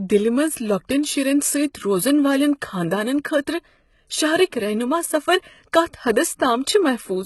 دلہ منٛز لۄکٹین شرین سۭتۍ روزن والین خاندانن خٲطرٕ شہرٕکۍ رہنما سفر کتھ حدس تام چھ محفوظ؟